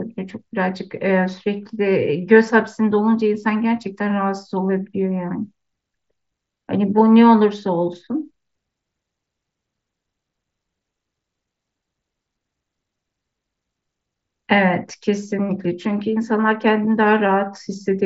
olabilir. Çok birazcık e, sürekli de göz hapsinde olunca insan gerçekten rahatsız olabiliyor yani. Hani bu ne olursa olsun. Evet, kesinlikle. Çünkü insanlar kendini daha rahat